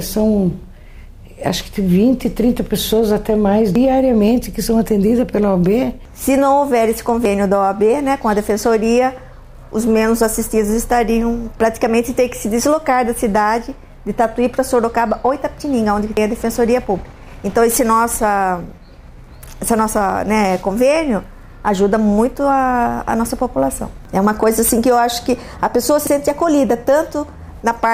são acho que 20, 30 pessoas até mais diariamente que são atendidas pela OAB. Se não houver esse convênio da OAB né, com a Defensoria, os menos assistidos estariam praticamente ter que se deslocar da cidade de Tatuí para Sorocaba ou Itapetininga, onde tem a Defensoria Pública. Então esse nosso, essa nossa né, convênio ajuda muito a, a nossa população. É uma coisa assim que eu acho que a pessoa se sente acolhida tanto na parte